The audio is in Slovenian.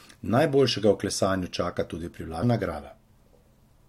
Najboljšega v klesanju čaka tudi privlačna nagrada.